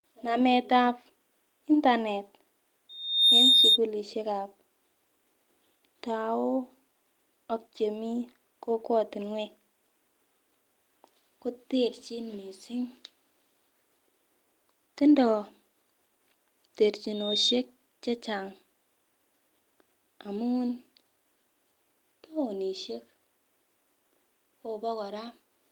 Nametab internet feng sukulishek ap tao ak chemi kokwotunwek koterchin mising tindo terchinoshek che chang amun tounishek kopo kora